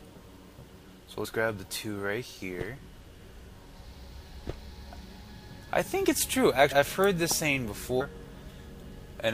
So we'll just grab the two right here. I think it's true. Actually, I've heard this saying before and